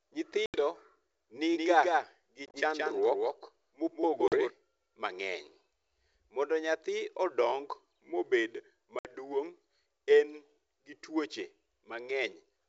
Nyithindo niga gi chandruok mopogore mang'eny. Mondo nyathi odong mobed maduong', en gi tuoche mang'eny